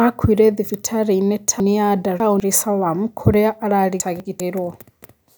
Arakuire thibitarĩ-inĩ taoni ya Dar es Salaam kũrĩa ararigitagĩrwo